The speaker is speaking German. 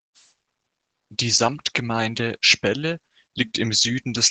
Die Samtgemeinde Spelle liegt im Süden des